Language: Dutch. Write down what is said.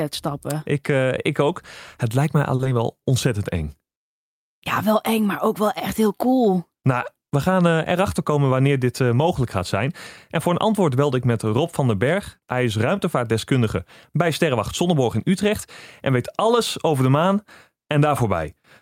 stappen. Ik, eh, ik ook. Het lijkt mij alleen wel ontzettend eng. Ja, wel eng, maar ook wel echt heel cool. Nou, we gaan eh, erachter komen wanneer dit mogelijk gaat zijn. En voor een antwoord belde ik met Rob van den Berg. Hij is ruimtevaartdeskundige bij Sterrenwacht Zonneborg in Utrecht en weet alles over de maan en daarvoorbij.